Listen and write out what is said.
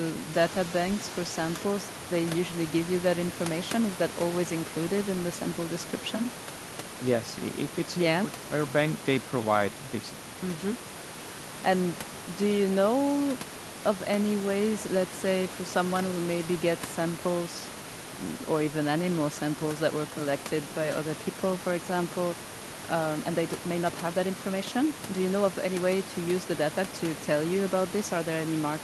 data banks for samples, they usually give you that information. Is that always included in the sample description? Yes, if it's yeah. a good bank, they provide this information. Mm -hmm. And do you know of any ways, let's say, for someone who maybe gets samples or even animal samples that were collected by other people, for example, um, and they d- may not have that information. Do you know of any way to use the data to tell you about this? Are there any